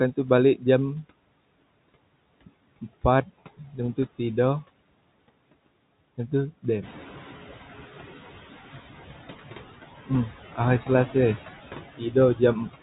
tu balek jam empat dem tu tido, dem tu dem. Em ahai selase, tido dam